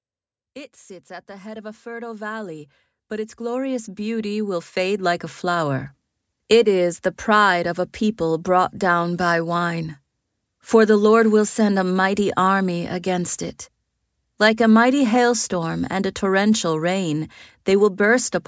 It sits at the head of a fertile valley, but its glorious beauty will fade like a flower. It is the pride of a people brought down by wine. For the Lord will send a mighty army against it like a mighty hailstorm and a torrential rain, they will burst